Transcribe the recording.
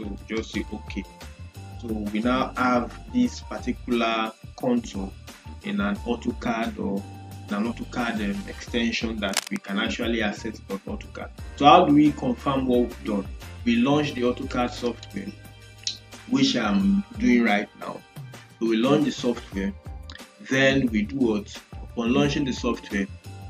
So just say OK. So we now have this particular contour in an AutoCAD or an AutoCAD um, extension that we can actually access on AutoCAD. So how do we confirm what we've done? We launched the AutoCAD software, which I'm doing right now. So we launch the software, then we do what? Upon launching the software,